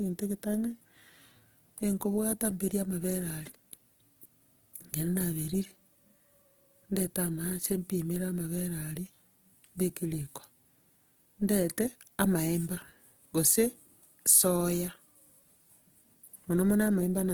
egento egetang'ani, nkobwata mberi amabere aria, ekero naberirie ndete amache mpimere amabere aria, mbeke riko. Ndete, amaemba, gose esoya, mono mono amaemba na